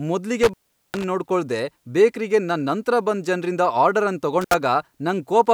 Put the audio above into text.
ಮೊದ್ಲಿಗೆ ನೋಡ್ಕೊಳ್ದೆ ಬೇಕ್ರಿಗೆ ನನ್ ನಂತ್ರ ಬಂದ್ ಜನ್ರಿಂದ ಆರ್ಡರ್ ಅನ್ ತಗೊಂಡಾಗ ನಂಗ್ ಕೋಪ